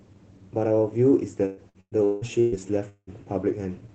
but our view is that the ownership is left in public hand